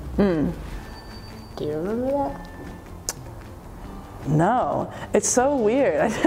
Mm. Do you remember that? No, it's so weird.